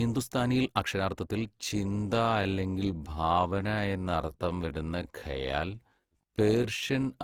ഹിന്ദുസ്ഥാനിയിൽ അക്ഷരാർത്ഥത്തിൽ ചിന്ത അല്ലെങ്കിൽ ഭാവന എന്നർത്ഥം വരുന്ന ഖയാൽ, പേർഷ്യൻ